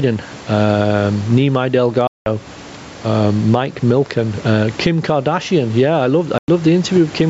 um, Nimai Delgado, um, Mike Milken, uh, Kim Kardashian. Yeah, I loved I loved the interview of Kim